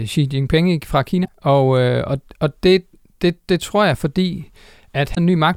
Xi Jinping fra Kina. Og, øh, og, og det, det, det tror jeg, fordi at en ny